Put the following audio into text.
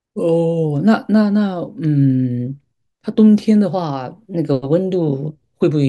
哦，那那那，嗯，它冬天的话，那个温度会不